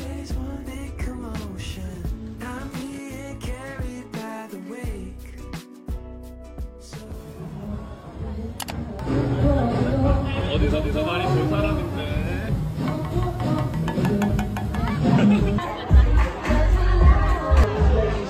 There's a lot of